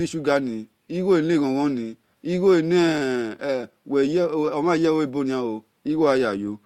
oleli-sugur igho enighon-ghoni oye-eluebo igho no